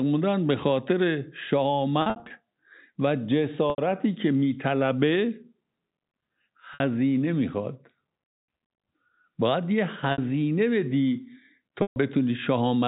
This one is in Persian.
بودن به خاطر شامت و جسارتی که میطلبه هزینه میخواد باید یه هزینه بدی تا بتونی شهامت